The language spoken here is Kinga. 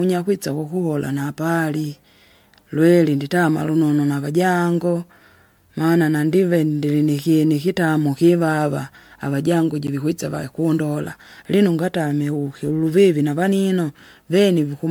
mwinyakwitsa ukukuvola napali, lweri nditama lununu navajango, maana nandive ndirinikinyi nikitamo kivava, avajangu iji vikwitsa vakundola, lino ungatamwe uki- uluvivi navanino, veni vikumaa